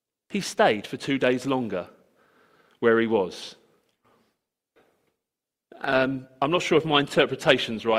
he stayed for two days longer where he was. Um, I'm not sure if my interpretation's right